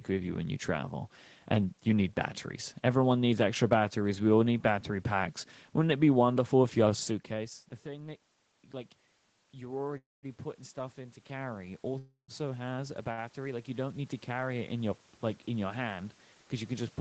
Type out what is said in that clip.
with you when you travel, and you need batteries. Everyone needs extra batteries. We all need battery packs. Wouldn't it be wonderful if your suitcase, the thing that, like, you're already putting stuff in to carry also has a battery. Like you don't need to carry it in your like in your hand because you can just put it in your